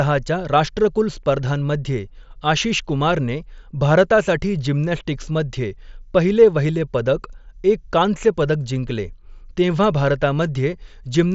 दहाच्या राष्ट्रकुल स्पर्धांमध्ये, आशिष कुमारने भारतासाठी जिम्नॅस्टिक्समध्ये पहिले वहिले पदक, एक कांस्य पदक जिंकले, तेव्हा भारतामध्ये